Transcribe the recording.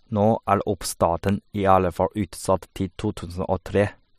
Nå er oppstarten i alle fall utsatt til 2003.